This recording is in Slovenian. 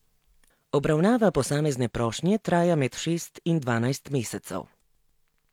Obravnava posamezne prošnje traja med šest in dvanajst mesecev.